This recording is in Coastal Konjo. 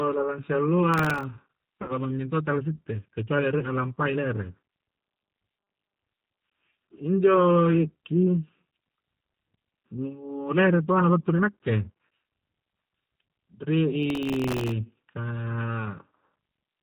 lalangsialloa tala maengma to tala sitte kucuali rie nalampai lere injo ekki, nu lere toana battu ri nakke rie i kah